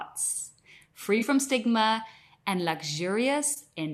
parts, free from stigma and luxurious in